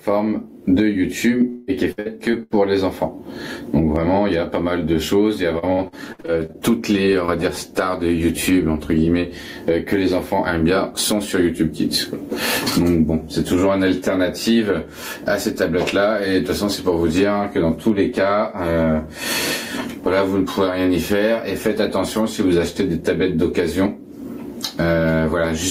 plateforme de YouTube, mais qui est faite que pour les enfants. Donc vraiment, il y a pas mal de choses. Il y a vraiment euh, toutes les, on va dire, stars de YouTube, entre guillemets, euh, que les enfants aiment bien, sont sur YouTube Kids. Donc bon, c'est toujours une alternative à ces tablettes-là. Et de toute façon, c'est pour vous dire que dans tous les cas, euh, voilà, vous ne pouvez rien y faire. Et faites attention si vous achetez des tablettes d'occasion. Euh, voilà, juste